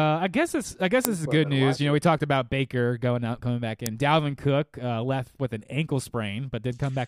Uh, I guess this I guess this is good news. You know, we talked about Baker going out, coming back in. Dalvin Cook uh, left with an ankle sprain, but did come back